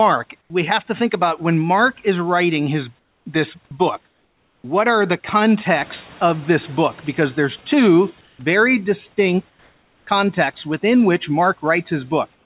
Mark, we have to think about when Mark is writing his this book, what are the contexts of this book? Because there's two very distinct contexts within which Mark writes his book.